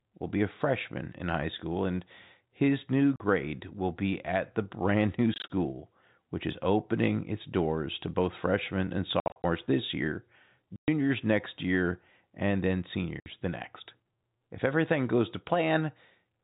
will be a freshman in high school, and his new grade will be at the brand new school, which is opening its doors to both freshmen and sophomores this year, juniors next year, and then seniors the next. If everything goes to plan,